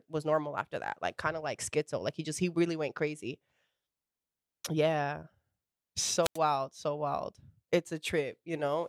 was normal after that like kind of like schizo like he just he really went crazy yeah so wild so wild it's a trip you know